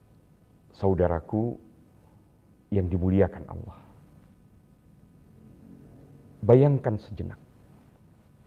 Saudaraku yang dimuliakan Allah. Bayangkan sejenak